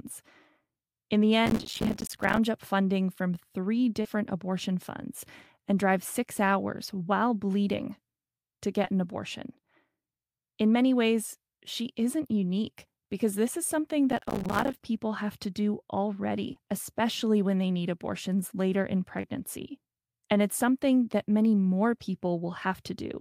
In the end, she had to scrounge up funding from three different abortion funds and drive six hours while bleeding to get an abortion. In many ways, she isn't unique because this is something that a lot of people have to do already, especially when they need abortions later in pregnancy. And it's something that many more people will have to do